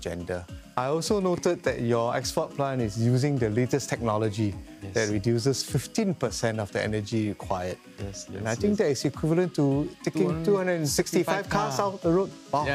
agenda. I also noted that your export plan is using the latest technology yes. that reduces 15% of the energy required. Yes, yes, and I think that is equivalent to taking 265 cars car. out the road. Wow,